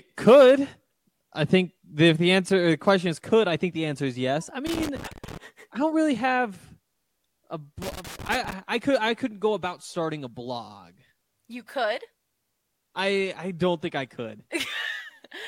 it could. I think if the answer the question is could, I think the answer is yes. I mean, I don't really have a. I I could I couldn't go about starting a blog. You could? I I don't think I could.